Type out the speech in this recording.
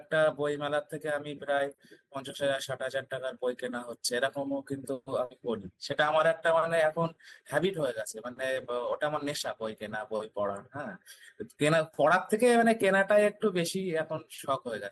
একটা বই মেলার থেকে আমি প্রায় পঞ্চাশ হাজার ষাট হাজার টাকার বই কেনা হচ্ছে এরকমও কিন্তু আমি করি সেটা আমার একটা মানে এখন হ্যাবিট হয়ে গেছে মানে ব- ওটা আমার নেশা বই কেনা বই পড়া হ্যাঁ কেনা পড়ার থেকে মানে কেনাটাই একটু বেশি এখন শখ হয়ে গেছে